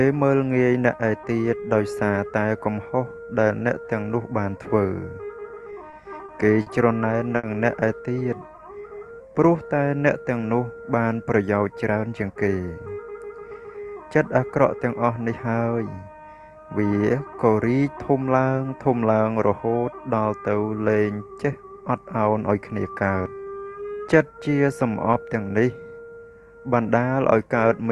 េមើលងាយអ្នកឯទៀតដោយសារតែកំហុសដែលអ្នកទាំងនោះបានធ្វើគេច្រណែននឹងអ្នកឯទៀតព្រោះតែអ្នកទាំងនោះបានប្រយោជន៍ច្រើនជាងគេ ចិត្តអាក្រក់ទាំងអស់នេះហើយ វាក៏រីកធំឡើងធំឡើងរហូតដល់ទៅលែងចេះអត់ឱនឲ្យគ្នាកើតចិត្តជាសំអប់ទាំងនេះបណ្ដាលឲ្យកើតម